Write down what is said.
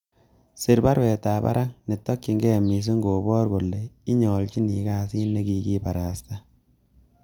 Sir baruetab barak, netokyinge missing koboru kole ininyolchin kasit nekikibarasta.